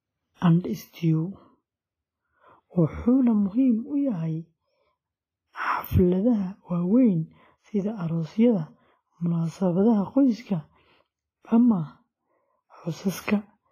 and stew, wuxuuna muhiim u yahay xafladaha waaweyn sida aroosyada, munaasabadaha qoyska, ama xusaska